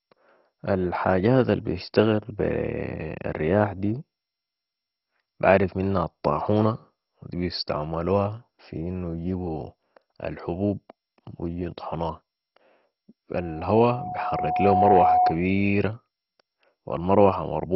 الحاجات البتشتغل بي الرياح دي بعف منها الطاحونة و دي بيستعملوها في انو يجبو الحبوب ويجو يطحنوها و الهوى بيحرك ليو مروحة كبيرة و المروحة مربوطة